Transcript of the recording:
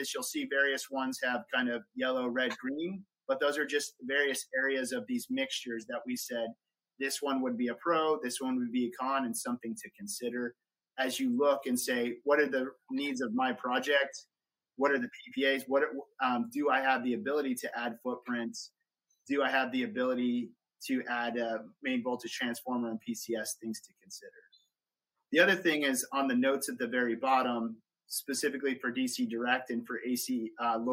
this, you'll see various ones have kind of yellow, red, green, but those are just various areas of these mixtures that we said this one would be a pro, this one would be a con, and something to consider as you look and say, what are the needs of my project? What are the PPAs? What um, do I have the ability to add footprints? Do I have the ability to add a uh, main voltage transformer and PCS? Things to consider. The other thing is on the notes at the very bottom, specifically for DC direct and for AC uh, low